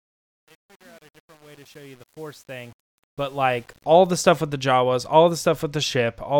mean? They'd figure out a hmm. different way to show you the force thing, but like all the stuff with the Jawas, all the stuff with the ship, all